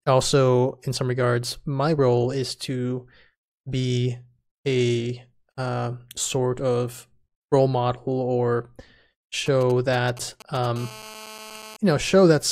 also in some regards, my role is to be a uh, sort of role model or show that um, you know show that